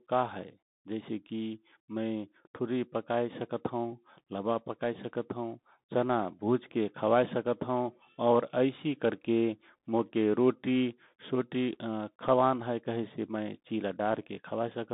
का हाए जैसे की मैं ठुर्रि पकाए सकत हौ । लबा पकाए सकत हौ । चना भुजके खावए सकत हौ औ अइसि करके मोके रोटी सोटि खावान हए कहेसे मय चिला डार सकत